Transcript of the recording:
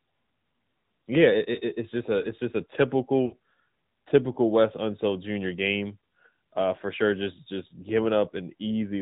yeah, it, it, it's just a it's just a typical typical Wes Unseld Jr. game uh, for sure. Just just giving up an easy